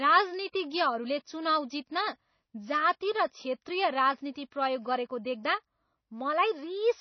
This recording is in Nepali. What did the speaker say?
राजनीतिज्ञहरूले चुनाउ जित्न जाति र क्षेत्रीय राजनीति प्रयोग गरेको देख्दा मलाई रिस